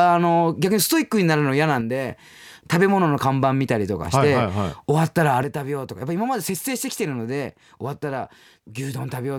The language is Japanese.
はあの逆にストイックになるの嫌なんで食べ物の看板見たりとかして、終わったらあれ食べようとかやっぱ今まで節制してきてるので終わったら牛丼食べよう